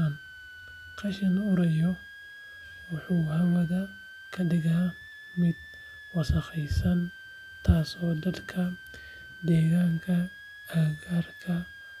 ah. Qashin uraya wuxuu hawada ka dhiga mid wasakhaysan taasoo dadka deggan agagaarka